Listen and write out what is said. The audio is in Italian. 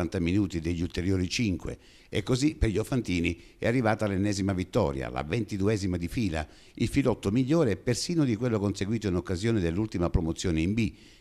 40 minuti degli ulteriori 5 e così per gli Ofantini è arrivata l'ennesima vittoria, la ventiduesima di fila, il filotto migliore persino di quello conseguito in occasione dell'ultima promozione in B,